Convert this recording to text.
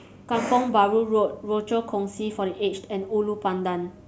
Kampong Bahru Road Rochor Kongsi for The Aged and Ulu Pandan